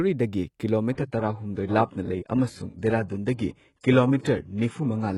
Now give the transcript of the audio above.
ꯃꯨꯁꯨꯔꯤꯗꯒꯤ kilometre ꯇꯔꯥꯍꯨꯝꯗꯣꯏ ꯂꯥꯞꯅ ꯂꯩ ꯑꯃꯁꯨꯡ ꯗꯦꯍꯔꯥꯗꯨꯟꯗꯒꯤ ꯀꯤꯂꯣꯃꯤꯇꯔ ꯅꯤꯐꯨ ꯃꯉꯥ